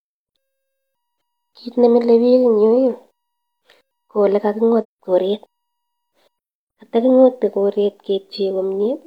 Kit nemille pik in yu ii ko ole kaking'otita koret, kataking'ote koret kepchee komnyee